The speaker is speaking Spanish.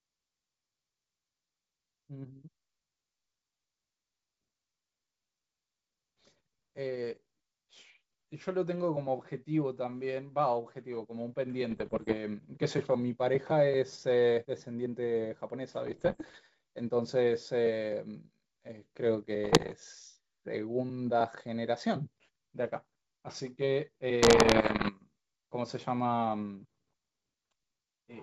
eh, yo lo tengo como objetivo también, va, objetivo, como un pendiente, porque, mm, qué sé yo, mi pareja es eh, descendiente japonesa, ¿viste? Entonces, eh, mm, eh, creo que es segunda generación de acá. Así que, eh, mm, ¿cómo se llama? Mm, Eh,